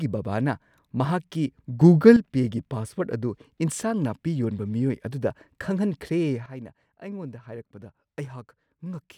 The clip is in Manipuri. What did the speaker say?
ꯕꯕꯥꯅ ꯃꯍꯥꯛꯀꯤ ꯒꯨꯒꯜ ꯄꯦꯒꯤ ꯄꯥꯁꯋꯥꯔꯗ ꯑꯗꯨ ꯢꯟꯁꯥꯡ -ꯅꯥꯄꯤ ꯌꯣꯟꯕ ꯃꯤꯑꯣꯏ ꯑꯗꯨꯗ ꯈꯪꯍꯟꯈ꯭ꯔꯦ ꯍꯥꯏꯅ ꯑꯩꯉꯣꯟꯗ ꯍꯥꯏꯔꯛꯄꯗ ꯑꯩꯍꯥꯛ ꯉꯛꯈꯤ